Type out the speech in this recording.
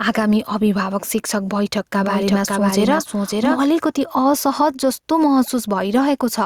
आगामी अभिभावक शिक्षक बैठकका बारेमा सोचेर म अलिकति असहज जस्तो महसुस भइरहेको छ।